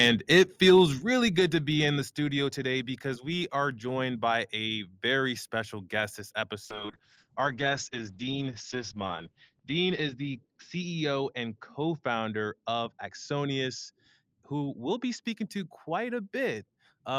And it feels really good to be in the studio today because we are joined by a very special guest this episode. Our guest is Dean Sysman. Dean is the CEO and co founder of Axonius who we'll be speaking to quite a bit. Uh,